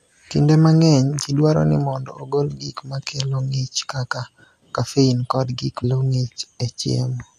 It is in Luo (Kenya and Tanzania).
"Kinde mang’eny, ji dwaro ni mondo ogol “gik ma kelo ng’ich” kaka kafein kod gik kelo ng’ich e chiemo."